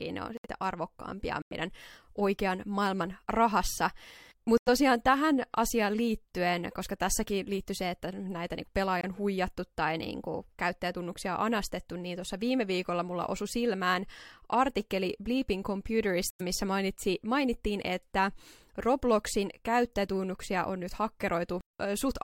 ne on sitten arvokkaampia meidän oikean maailman rahassa. Mutta tosiaan tähän asiaan liittyen, koska tässäkin liittyy se, että näitä niinku pelaajia on huijattu tai niinku käyttäjätunnuksia on anastettu, niin tuossa viime viikolla mulla osui silmään artikkeli Bleeping Computerista, missä mainitsi, mainittiin, että Robloxin käyttäjätunnuksia on nyt hakkeroitu suht